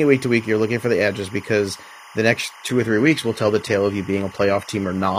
it week to week. You're looking for the edges because the next two or three weeks will tell the tale of you being a playoff team or not.